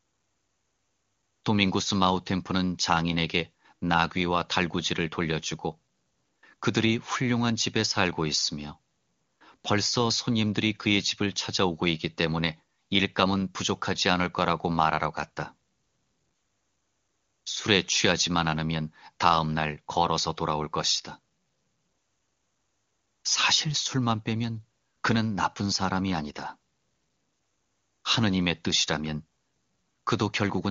도밍구스 마우템프는 장인에게 나귀와 달구지를 돌려주고 그들이 훌륭한 집에 살고 있으며 벌써 손님들이 그의 집을 찾아오고 있기 때문에 일감은 부족하지 않을 거라고 말하러 갔다. 술에 취하지만 않으면 다음 날 걸어서 돌아올 것이다. 사실 술만 빼면 그는 나쁜 사람이 아니다. 하느님의 뜻이라면 그도 결국은